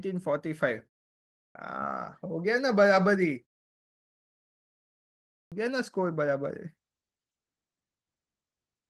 forty five आ, हो गया ना बराबरी गया ना स्कोर बराबर